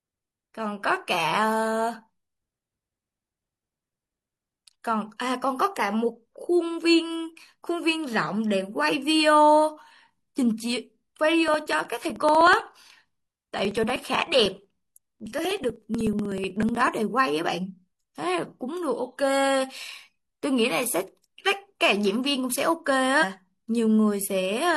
còn có cả ờ, còn à còn có cả một khuôn viên khuôn viên rộng để quay video trình chiếu quay video cho các thầy cô á tại vì chỗ đấy khá đẹp tôi thấy được nhiều người đứng đó để quay á bạn thế là cũng được ok tôi nghĩ là sẽ tất cả diễn viên cũng sẽ ok á nhiều người sẽ